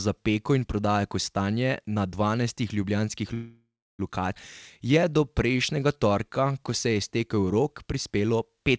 za peko in prodajo kostanja na dvanajstih ljubljanskih lokacijah je do prejšnjega torka, ko se je iztekel rok, prispelo